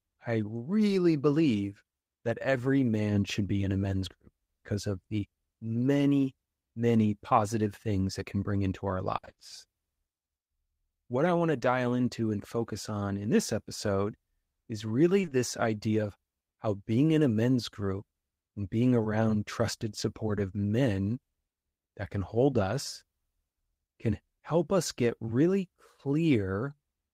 I really believe that every man should be in a men's group because of the many, many positive things that can bring into our lives. What I want to dial into and focus on in this episode is really this idea of how being in a men's group and being around trusted, supportive men that can hold us can help us get really clear